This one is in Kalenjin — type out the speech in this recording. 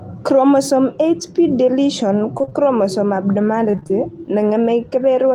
Chromosome 8p deletion ko chromosome abnormality ne ng'eme kebeberwek